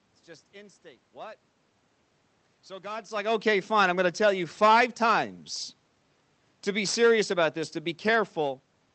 It's just instinct. What? So God's like, okay, fine, I'm going to tell you five times to be serious about this, to be careful.